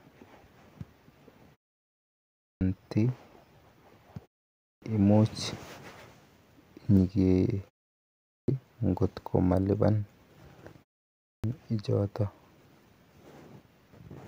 karantii neimuuch inyei ke kóot ko malupaan [loan] ichotoon.